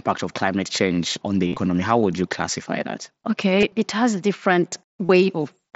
impact of climate change on the economy? How would you classify that? Okay, it has a different way of